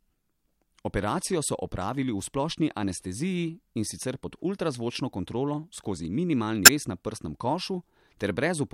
Operacijo so opravili v splošni anesteziji, in sicer pod ultrazvočno kontrolo skozi minimalni rez na prsnem košu ter brez